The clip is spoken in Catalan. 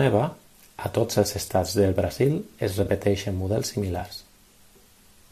meva, a tots els estats del Brasil es repeteixen models similars.